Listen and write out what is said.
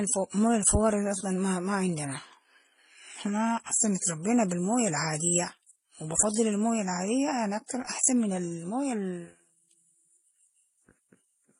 الموية الفوارة دي اصلاً ما عندنا، نحن اصلا اتربينا بالموية العادية و بفضل الموية العادية على اكتر احسن من الموية